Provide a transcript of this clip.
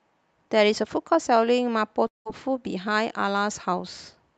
there is a food court selling Mapo Tofu behind Arla's house